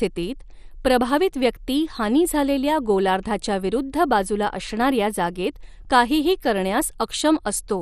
स्थितीत, प्रभावित व्यक्ती हानी झालेल्या गोलार्धाच्या विरुद्ध बाजूला असणाऱ्या जागेत काहीही करण्यास अक्षम असतो.